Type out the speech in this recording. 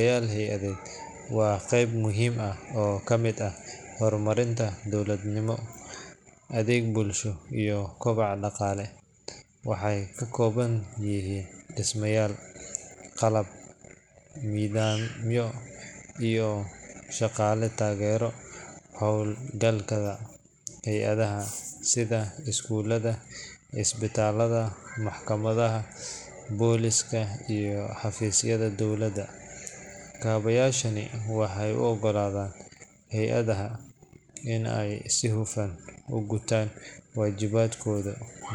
hay’adeed waa qeyb muhiim ah oo ka mid ah horumarinta dowladnimo, adeeg bulsho, iyo kobaca dhaqaale. Waxay ka kooban yihiin dhismayaal, qalab, nidaamyo, iyo shaqaale taageera howlgallada hay’adaha sida iskuulada, isbitaalada, maxkamadaha, booliiska, iyo xafiisyada dowladda. Kaabayaashani waxay u oggolaadaan hay’adaha in ay si hufan u gutaan waajibaadkooda